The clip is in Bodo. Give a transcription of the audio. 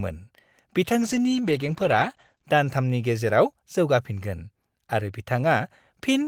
- बिथांजोनि बेगेंफोरा दानथामनि गेजेराव जौगाफिनगोन आरो बिथांआ फिन